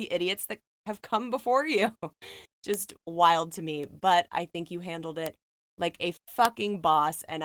the idiots that have come before you. Just wild to me, but I think you handled it like a fucking boss, and